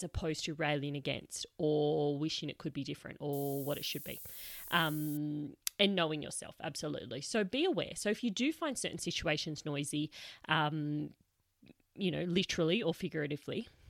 opposed to railing against or wishing it could be different or what it should be. Um, and knowing yourself, absolutely. So be aware. So if you do find certain situations noisy, um, you know, literally or figuratively,